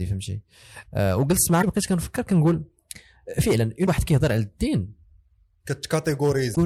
فهمتي آه، وجلست مع بقيت كنفكر كنقول فعلا الواحد كيهضر على الدين كتكاتيغوريزا كتكاتيغوريزا